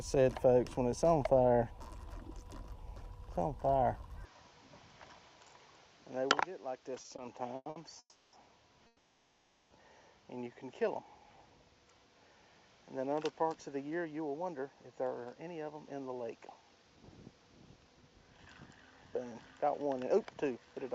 said, folks, when it's on fire, it's on fire. And they will get like this sometimes, and you can kill them. And then other parts of the year, you will wonder if there are any of them in the lake. Boom. Got one. And oop, two. Hit it on the way up.